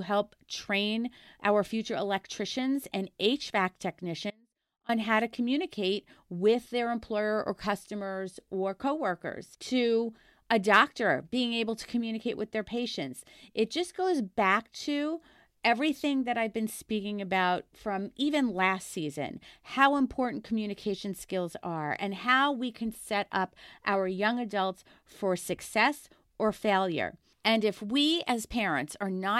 help train our future electricians and HVAC technicians on how to communicate with their employer or customers or coworkers, to a doctor being able to communicate with their patients. It just goes back to everything that I've been speaking about from even last season, how important communication skills are, and how we can set up our young adults for success or failure. And if we as parents are not